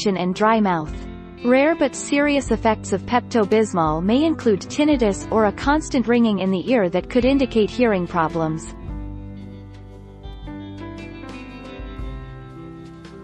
and dry mouth. Rare but serious effects of Pepto-Bismol may include tinnitus or a constant ringing in the ear that could indicate hearing problems.